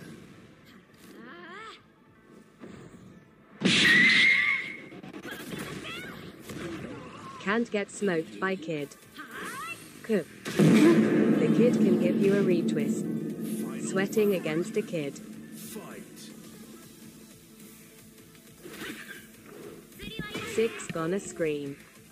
Can't get smoked by kid. Cook. The kid can give you a retwist. Sweating against a kid. six gonna scream. Is